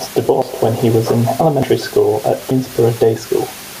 divorced when he was in elementary school at Greensboro Day School.